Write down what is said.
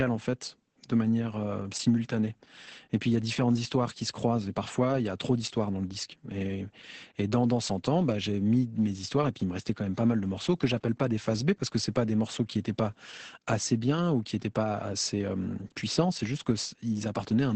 en fait, de manière euh, simultanée. Et puis il y a différentes histoires qui se croisent et parfois il y a trop d'histoires dans le disque. Et, et dans, dans 100 ans, bah, j'ai mis mes histoires et puis il me restait quand même pas mal de morceaux que j'appelle pas des phases B parce que c'est pas des morceaux qui étaient pas assez bien ou qui étaient pas assez euh, puissants. C'est juste qu'ils appartenaient à un